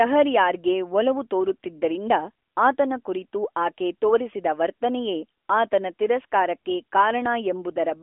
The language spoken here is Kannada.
ಶಹರ್ಯಾರ್‌ಗೆ ಒಲವು ತೋರುತ್ತಿದ್ದರಿಂದ ಆತನ ಕುರಿತು ಆಕೆ ತೋರಿಸಿದ ವರ್ತನೆಯೇ ಆತನ ತಿರಸ್ಕಾರಕ್ಕೆ ಕಾರಣ ಎಂಬುದರ